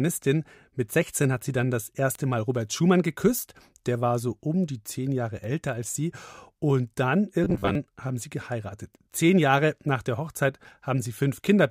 Pianistin. Mit 16 hat sie dann das erste Mal Robert Schumann geküsst. Der war so um die zehn Jahre älter als sie. Und dann irgendwann haben sie geheiratet. Zehn Jahre nach der Hochzeit haben sie fünf Kinder